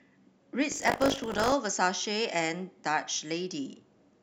Ritz Apple Strudel Versace and Dutch Lady